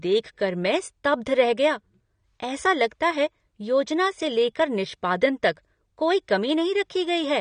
देख मैं स्तब्ध रह गया, ऐसा लगता है योजना से लेकर निष्पादन तक कोई कमी नहीं रखी गई है।